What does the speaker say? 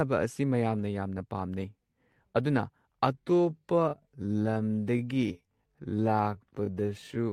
ꯑꯁꯤ ꯃꯌꯥꯝꯅ ꯌꯥꯝꯅ ꯄꯥꯝꯅꯩ ꯑꯗꯨꯅ ꯑꯇꯣꯞꯄ ꯂꯝꯗꯒꯤ ꯂꯥꯛꯄꯗꯁꯨ